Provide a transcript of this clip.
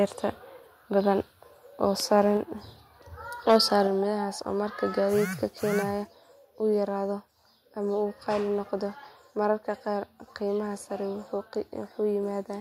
beero badani soo saarin mirahaas ama marka gaadiidka keenaya uu yaraado ama uu qaali noqdo mararka qaar qiimaha sare wuxuu yimaadaa